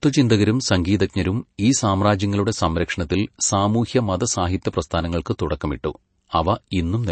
തത്ത്വചിന്തകരും സംഗീതജ്ഞരും ഈ സാമ്രാജ്യങ്ങളുടെ സംരക്ഷണത്തിൽ സാമൂഹ്യ മത സാഹിത്യ പ്രസ്ഥാനങ്ങൾക്ക് തുടക്കമിട്ടു, അവ ഇന്നും